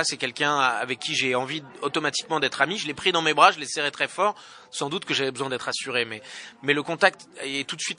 C'est quelqu'un avec qui j'ai envie automatiquement d'être ami. Je l'ai pris dans mes bras, je l'ai serré très fort. Sans doute que j'avais besoin d'être assuré, mais, mais le contact est tout de suite